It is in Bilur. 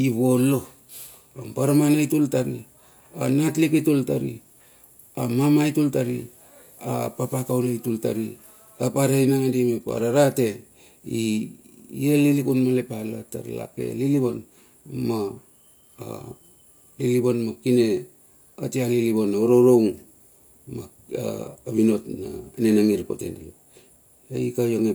i volo. Abarmana itul tari, anatlik itul tari, a mama itul tari, a papa kaule itul tari ap arei nandi mep ararate i el lilikun male pala tar lake lilivan ma lilivan ma kine kati a lilivan ororo ung, pa avinot nina ngir pote dala. Ai ka ionge